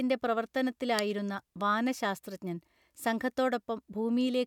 പ്രവർത്തനത്തിലായിരുന്ന വാനശാസ്ത്രജ്ഞൻ സംഘത്തോടൊപ്പം ഭൂമിയിലേക്കു